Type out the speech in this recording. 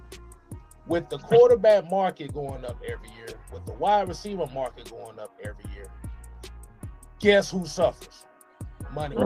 With the quarterback market going up every year, with the wide receiver market going up every year, guess who suffers? Money.